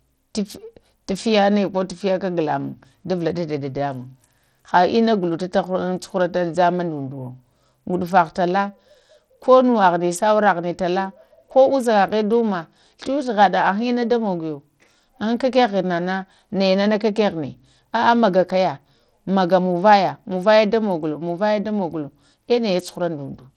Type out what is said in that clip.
taghəŋ, cuhurata, hə innə ghulutə taghən, churatə jammə da unduwo guɗufahalə, ko nuwəghinə sawəra ghini talə, ko uzəngahaɗa ɗa wumma ghluwituhəɗa əhə ənə da muguyo kəkəghəyəna, nəna kəkghənə əhə magaka kayə, məgə munvəyə, muvayəda moguzo muvayəda moguzo əh nayə cuhura də umdo